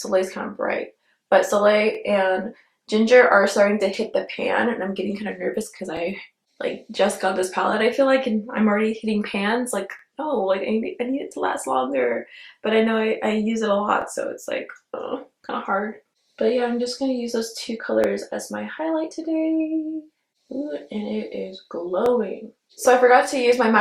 Soleil's kind of bright, but Soleil and Ginger are starting to hit the pan and I'm getting kind of nervous because I like just got this palette I feel like and I'm already hitting pans like oh, like I need, I need it to last longer. But I know I, I use it a lot, so it's like oh, kind of hard. But yeah, I'm just going to use those two colors as my highlight today. Ooh, and it is glowing. So I forgot to use my MAC